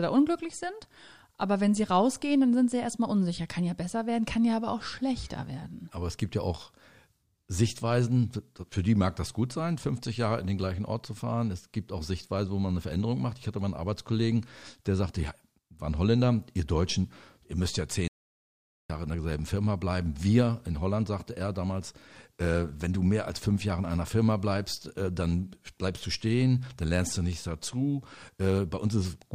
da unglücklich sind. Aber wenn sie rausgehen, dann sind sie erstmal unsicher. Kann ja besser werden, kann ja aber auch schlechter werden. Aber es gibt ja auch Sichtweisen, für die mag das gut sein, 50 Jahre in den gleichen Ort zu fahren. Es gibt auch Sichtweisen, wo man eine Veränderung macht. Ich hatte mal einen Arbeitskollegen, der sagte, ja, waren Holländer, ihr Deutschen, ihr müsst ja 10, Jahre in derselben Firma bleiben. Wir, in Holland sagte er damals, äh, wenn du mehr als fünf Jahre in einer Firma bleibst, äh, dann bleibst du stehen, dann lernst du nichts dazu. Äh, bei uns ist es